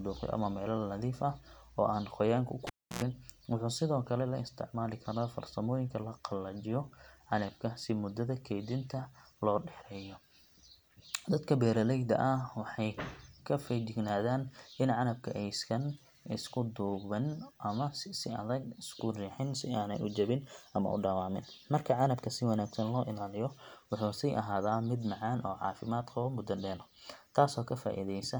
sanduuqyo ama weelal nadiif ah oo aan qoyaanku ku ururin. Waxaa sidoo kale la isticmaali karaa farsamooyinka lagu qalajiyo canabka si muddada kaydinta loo dheereeyo. Dadka beeraleyda ah waxay ka feejignaadaan in canabka aysan isku duubnaan ama si adag isku riixin si aanay u jabin ama u dhaawacmin. Marka canabka si wanaagsan loo ilaaliyo, wuxuu sii ahaadaa mid macaan oo caafimaad qaba muddo dheer, taasoo ka faa’iideysa